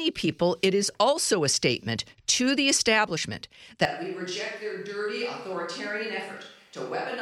people, it is also a statement to the establishment that we reject their dirty, authoritarian authoritarian effort to weaponize